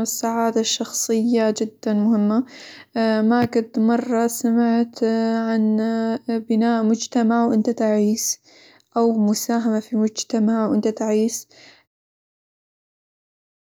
السعادة الشخصية جدًا مهمة، ما قد مرة سمعت عن بناء مجتمع وأنت تعيس، أو مساهمة في مجتمع وأنت تعيس، بناء المجتمع